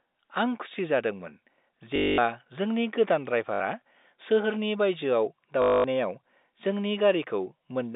आं खुसि जादोंमोन जेब्ला जोंनि गोदान ड्राइभारा सोहोरनि बायजोआव दावबायनायाव जोंनि गारिखौ